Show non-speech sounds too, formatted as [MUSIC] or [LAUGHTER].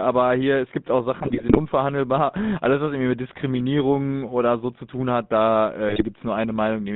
aber hier, es gibt auch Sachen, die sind unverhandelbar. [LAUGHS] Alles, was irgendwie mit Diskriminierung oder so zu tun hat, da äh, gibt es nur eine Meinung, nämlich,